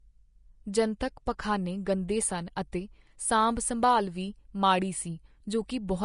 ਜਨਤਕ ਪਖਾਨੇ ਗੰਦੇ ਸਨ ਅਤੇ ਸਾਂਭ ਸੰਭਾਲ ਵੀ ਮਾੜੀ ਸੀ, ਜੋ ਕਿ ਬਹੁਤ